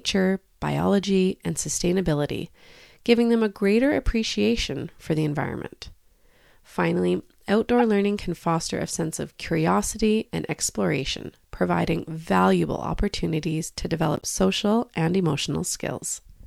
nature, biology, and sustainability, giving them a greater appreciation for the environment. Finally, outdoor learning can foster a sense of curiosity and exploration, providing valuable opportunities to develop social and emotional skills.